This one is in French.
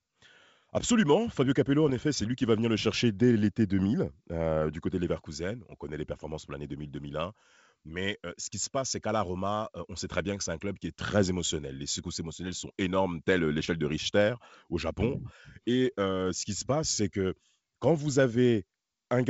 Absolument. Fabio Capello, en effet, c'est lui qui va venir le chercher dès l'été 2000, euh, du côté de Leverkusen. On connaît les performances pour l'année 2000-2001. Mais euh, ce qui se passe, c'est qu'à la Roma, euh, on sait très bien que c'est un club qui est très émotionnel. Les secousses émotionnelles sont énormes, telles l'échelle de Richter au Japon. Mm. Et ce qui se passe, c'est que quand vous avez un